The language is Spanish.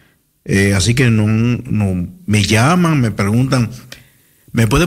Eh, así que no, me llaman, me preguntan, ¿me puede